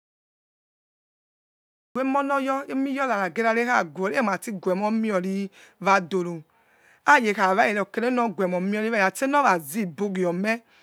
emerara nagiyora ematiguemomiori wadoro aya ekhawarire okherenoguemore sena ra zibo giomeh